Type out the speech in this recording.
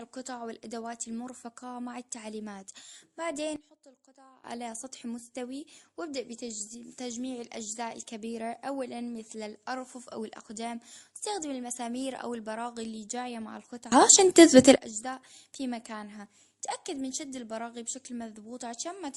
القطع والأدوات المرفقة مع التعليمات، بعدين حط القطع على سطح مستوي، وإبدأ بتج- تجميع الأجزاء الكبيرة أولا مثل الأرفف أو الأقدام، إستخدم المسامير أو البراغي اللي جاية مع القطعة عشان تثبت الأجزاء في مكانها، تأكد من شد البراغي بشكل مزبوط عشان ما